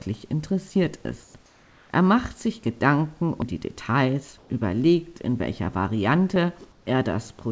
interessiert ist. Er macht sich Gedanken um die Details, überlegt, in welcher Variante er das